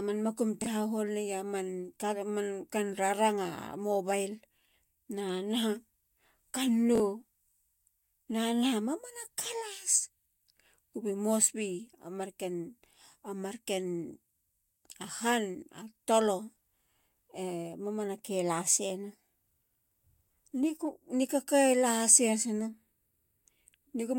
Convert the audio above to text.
man makum te hahol neya manka. mankan raranga. mobile. na naha. kannou nahana. mamanakalahas. kubi mosbi. amarken a han. a tolo. a mamanake lasena. nikaka e la se hasina